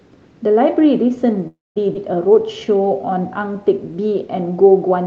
the library recently did a roadshow on Ang Teck Bee and Goh Guan